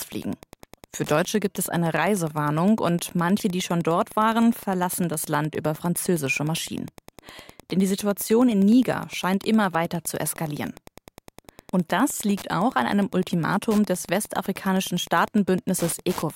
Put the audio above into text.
ausfliegen. Für Deutsche gibt es eine Reisewarnung und manche, die schon dort waren, verlassen das Land über französische Maschinen. Denn die Situation in Niger scheint immer weiter zu eskalieren. Und das liegt auch an einem Ultimatum des westafrikanischen Staatenbündnisses